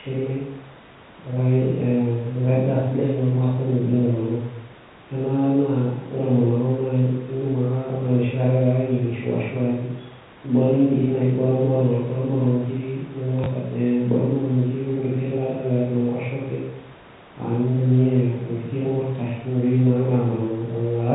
ormushele wee nkae ndaa sidai ormaasai naji munono ore munono naa ore enoshi kata egirai eyiengisho naa eboruboru enkiri wenkiti yilata tiatua enkoshoke nintumia enkiri emuret ashu aman elaras